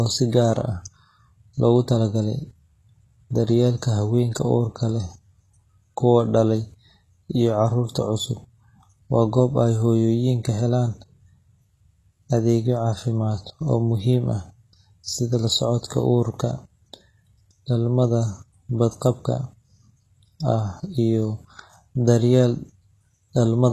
oo si gaar ah loogu talagalay daryeelka haweenka uurka leh, kuwa dhalaya, iyo carruurta cusub. Waa goob ay hooyooyinka helaan adeegyo caafimaad oo muhiim ah sida la socodka uurka, dhalmada badqabka ah, iyo daryeelka dhalmada